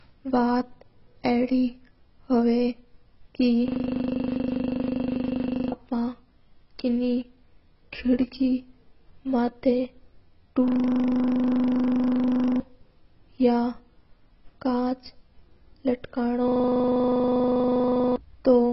एडी बात हवा के आपन कोई क्रेडिट माता लगव जावा